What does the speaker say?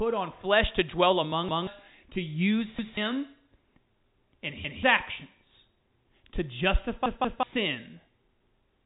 on flesh to dwell among us, to use him and his actions to justify sin.